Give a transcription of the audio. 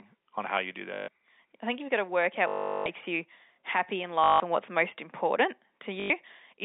on how you do that. I think you've got to work out makes you happy in life and what's most important to you.